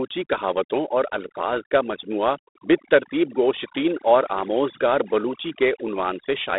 بلوچی کہاوتوں اور الفاظ کا مجموعہ بالترتیب گؤشتین اور آموزگار بلوچی کے عنوان سے شائع